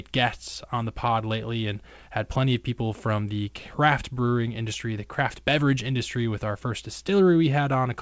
guests on the pod lately and had plenty of people from the craft brewing industry, the craft beverage industry, with our first distillery we had on a